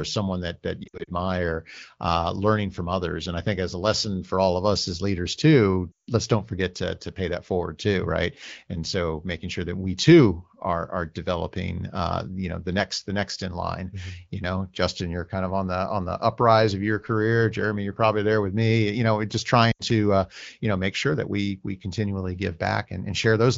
someone that that you admire, uh, learning from others. And I think as a lesson for all of us as leaders too, let's don't forget to to pay that forward too, right? And so making sure that we too are are developing uh, you know the next the next in line mm-hmm. you know justin you're kind of on the on the uprise of your career jeremy you're probably there with me you know just trying to uh, you know make sure that we we continually give back and, and share those